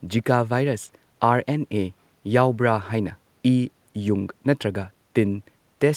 ꯓꯤꯀꯥ virus R N A ꯌꯥꯎꯕ꯭ꯔ ꯍꯥꯏꯅ ꯏ, ꯌꯨꯡ ꯅꯠꯇ꯭ꯔꯒ ꯇꯤꯟ